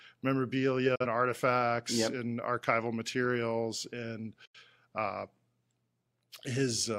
memorabilia artifacts yep. and archival materials and. Uh, his